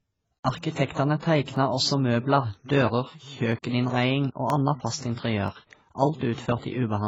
Arkitektane teikna også møblar, dører, kjøkeninnreiing og anna fast interiør, alt utført i